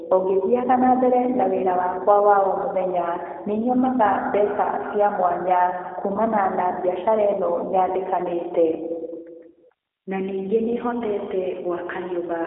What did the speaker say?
ongĩthiaga na mbere na wĩra wakwa wa o mũthenya. Nĩnyonaga mbeca cia mwanya, kumana na mbiacara ĩno nyandĩkanĩte. Na ningĩ nĩhotete gũaka nyũmba